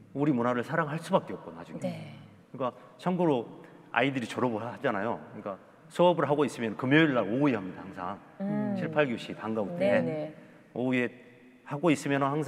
우리 문화를 사랑할 수밖에 없고 나중에 네. 그러니까 참고로 아이들이 졸업을 하잖아요 그러니까 수업을 하고 있으면 금요일 날 오후에 합니다 항상 음. 7, 8교시 방과후 때 오후에 하고 있으면